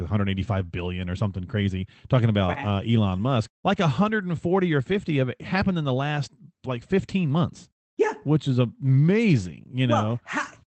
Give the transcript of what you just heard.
185 billion or something crazy, talking about uh, Elon Musk, like 140 or 50 of it happened in the last like 15 months. Yeah, which is amazing, you know. Well,